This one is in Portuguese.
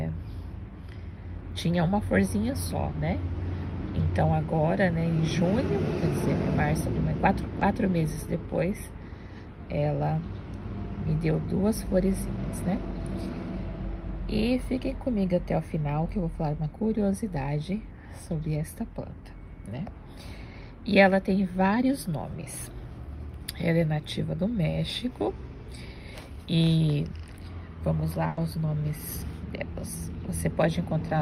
tinha uma florzinha só, né? Então agora, né, em junho, quer dizer, né, março, quatro, quatro meses depois, ela me deu duas florezinhas, né? E fiquem comigo até o final que eu vou falar uma curiosidade sobre esta planta, né? E ela tem vários nomes. Ela é nativa do México e vamos lá aos nomes delas. Você pode encontrá-la